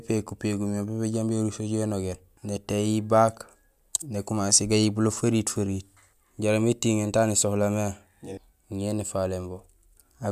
bépéék upégum yo pépé jambi éruus éju énogéén, nétéy baak nékumasé gayibulo feriit feriit jaraam étiŋéén taan ésola mé ñé néfaléén bo;